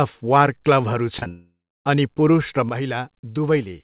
of war क्लबहरू छन्, अनि पुरुष र महिला दुवैले